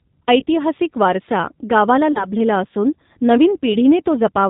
ऎतिहासिक वारसा गावाला लाभलेला असून नवीन पिढीने तो जपावा